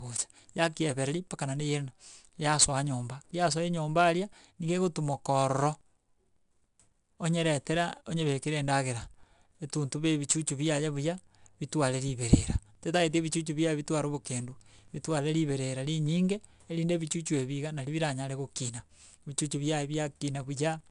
gocha, yakiebereri mpaka naende yairana yasoa nyomba giasoire nyomba aria niga egotumoka ororo. Onyeretera onyebekere endagera, etuntube ebichuchu biaye buya bitware riberera, tetaeti ebichuchu biaye bitware obokendu, bitware riberera rinyinge erinde ebichuchu ebi iga nari biranyare gokina ebichuchu biaye biakina buya.